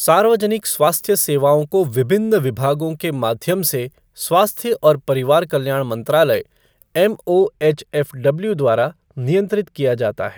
सार्वजनिक स्वास्थ्य सेवाओं को विभिन्न विभागों के माध्यम से स्वास्थ्य और परिवार कल्याण मंत्रालय एमओएचएफ़डब्ल्यू द्वारा नियंत्रित किया जाता है।